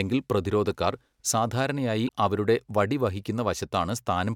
അല്ലെങ്കിൽ പ്രതിരോധക്കാർ സാധാരണയായി അവരുടെ വടി വഹിക്കുന്ന വശത്താണ് സ്ഥാനം